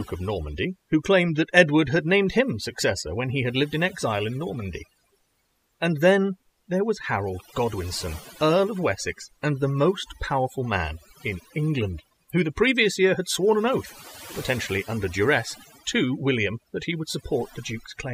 Duke of Normandy, who claimed that Edward had named him successor when he had lived in exile in Normandy. And then there was Harold Godwinson, Earl of Wessex and the most powerful man in England, who the previous year had sworn an oath, potentially under duress, to William that he would support the Duke's claim.